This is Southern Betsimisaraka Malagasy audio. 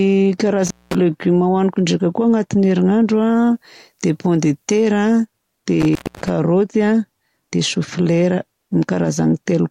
karazagna légumes hohaniko ndraika koa agnatin'ny herinandro a dia pomme de terre a, dia karaoty a, dia soflera. Karazagny telo